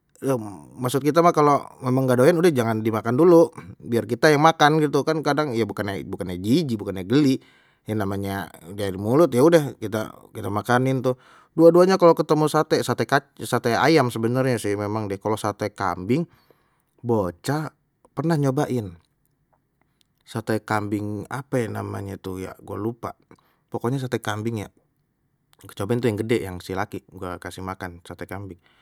Maksud kita mah kalau memang nggak doyan mah udah jangan dimakan dulu, biar kita yang makan gitu kan kadang ya bukannye bukannye jijik bukannya geli, yang namanya jadi mulut ya udah kita makanin tu. Dua-duanya kalau ketemu sate sate kac sate ayam sebenarnya sih memang deh, kalau sate kambing bocah pernah nyobain sate kambing ape ye namenye tu ya gua lupa pokoknya sate kambing ya, cobain tu yang gede yang si laki gua kasih makan sate kambing